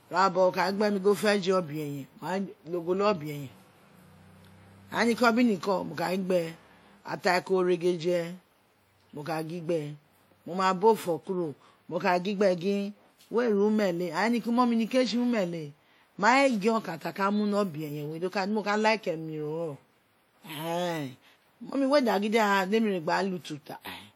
ira bobo oka gin gbe mi gin gin wo fe je oleeyan main lo ogolo obe eyan ai niko bin niko mo ka gin gbe mo ma bo fo kuro no ka gin gbe gin we n uwumele ain mummy niko ne ts uwumele man agin okan ta me mu ni ebe efen oe di mo ka like emi ro ren mummy wei da ren mummy we da gin da demi re gba ra lo ututa e